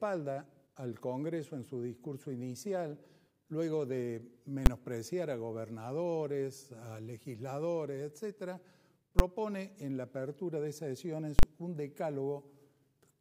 espalda al Congreso en su discurso inicial, luego de menospreciar a gobernadores, a legisladores, etcétera, propone en la apertura de esas sesiones un decálogo